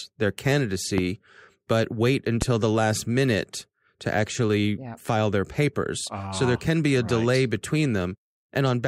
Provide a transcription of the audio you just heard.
their candidacy, but wait until the last minute to actually file their papers. so there ah, can be a right. delay between them. And on